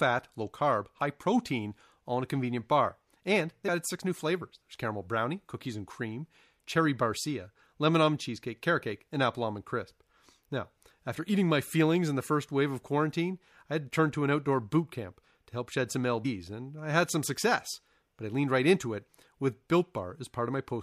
fat, low carb, high protein, all in a convenient bar. And added six new flavors. There's caramel brownie, cookies and cream, cherry barcia, lemon almond cheesecake, carrot cake, and apple almond crisp. Now, after eating my feelings in the first wave of quarantine, I had to turn to an outdoor boot camp to help shed some LBs, and I had some success. But I leaned right into it with Built Bar as part of my post